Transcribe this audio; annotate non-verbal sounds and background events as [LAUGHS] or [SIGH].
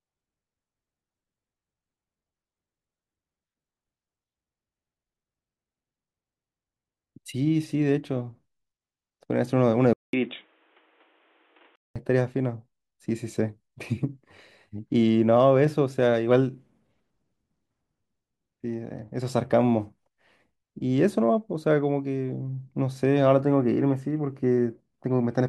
sí, sí, de hecho, podría hacer uno de, uno de Quidditch, ahí estaría fino. Sí, sí, sé. [LAUGHS] Y no, eso, o sea, igual, sí, eh, eso es sarcasmo. Y eso nomás, o sea, como que, no sé, ahora tengo que irme, sí, porque tengo, me están